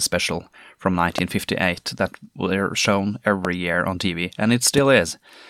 special from 1958 that were shown every year on TV, and it still is.